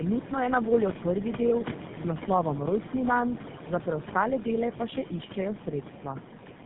Trenutno je na voljo prvi del z naslovom Rojstni dan, za preostale dele pa še iščejo sredstva.